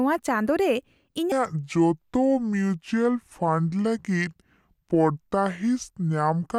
ᱱᱚᱶᱟ ᱪᱟᱸᱫᱳ ᱨᱮ ᱤᱧᱟᱹᱜ ᱡᱚᱛᱚ ᱢᱤᱭᱩᱪᱩᱣᱟᱞ ᱯᱷᱟᱱᱰ ᱞᱟᱹᱜᱤᱫ ᱯᱚᱲᱛᱟᱦᱤᱸᱥ ᱧᱟᱢ